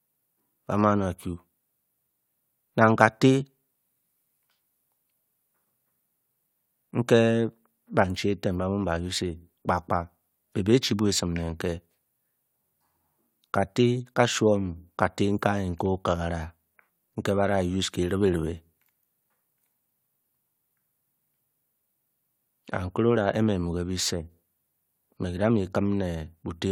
ba'man ba ku nang kati nkr bab-chi eten ba ma ba use kpa kpa be bi chi bwa esim ne nke kati kashwom ka'tr nke anyi nke okagara nke ba'da use ké ryibe-ryibe, nang nkere ora ke me mu ke byise me ki da'kim ne buti